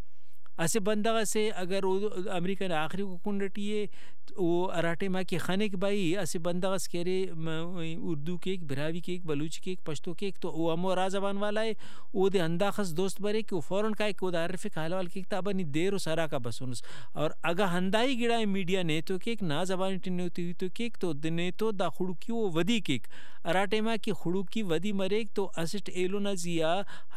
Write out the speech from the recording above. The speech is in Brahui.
اسہ بندغسے اگر او امریکہ آخری کُنڈ ٹی اے او ہرا ٹائما کہ خنک بھئی اسہ بندغس کہ ارے اُردو کیک براہوئی کیک بلوچی کیک پشتو کیک و ہمو ہرا زبان والائے اودے ہنداخس دوست بریک کہ او فوراً کائک اودا ہرفک حال احوال کیک تہ ابا نی دیرُس ہراکا بسُنس اور اگہ ہنداہی گڑائے میڈیا نیتو کیک نا زبان ٹی نیتو ہیت کیک تو اودے نیتو دا خڑکی او ودی کیک۔ ہرا ٹائما کہ خڑکی ودی مریک تو اسٹ ایلو نا زیہا